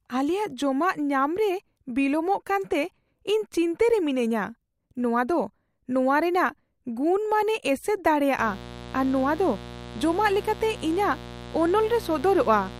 ᱟᱞᱮᱭᱟᱜ ᱡᱚᱢᱟᱜ ᱧᱟᱢ ᱨᱮ ᱵᱤᱞᱚᱢᱚᱜ ᱠᱟᱱᱛᱮ ᱤᱧ ᱪᱤᱱᱛᱟᱹ ᱨᱮ ᱢᱤᱱᱟᱹᱧᱟ ᱾ ᱱᱚᱶᱟ ᱫᱚ ᱱᱚᱶᱟ ᱨᱮᱭᱟᱜ ᱜᱩᱱᱼᱢᱟᱱᱮ ᱮᱥᱮᱨ ᱫᱟᱲᱮᱭᱟᱜᱼᱟ ᱟᱨ ᱱᱚᱶᱟ ᱫᱚ ᱡᱚᱢᱟᱜ ᱞᱮᱠᱟᱛᱮ ᱤᱧᱟᱹᱜ ᱚᱱᱚᱞ ᱨᱮ ᱥᱚᱫᱚᱨᱚᱜᱼᱟ ᱾